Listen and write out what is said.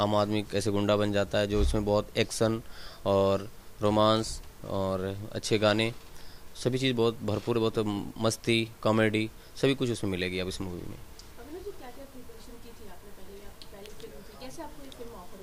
आम आदमी कैसे गुंडा बन जाता है जो इसमें बहुत एक्शन और रोमांस और अच्छे गाने सभी चीज़ बहुत भरपूर बहुत मस्ती कॉमेडी सभी कुछ उसमें मिलेगी अब इस मूवी में